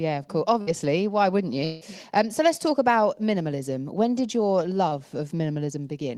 Yeah, of course. Obviously, why wouldn't you? Um, so let's talk about minimalism. When did your love of minimalism begin?